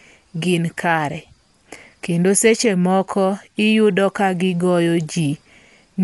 gin kare. Kendo seche moko iyudo ka gigoyo ji